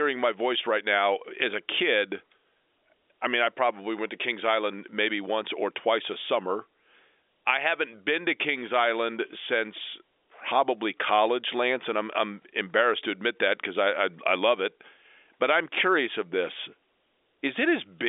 hearing my voice right now, as a kid, I mean, I probably went to Kings Island maybe once or twice a summer. I haven't been to Kings Island since probably college, Lance, and I'm I'm embarrassed to admit that because I, I I love it, but I'm curious of this. Is it as